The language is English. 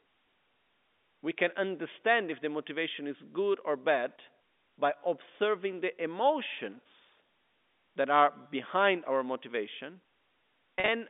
we can understand if the motivation is good or bad by observing the emotions that are behind our motivation and